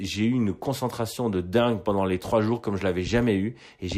eu une concentration de dingue pendant les trois jours comme je l'avais jamais eu, et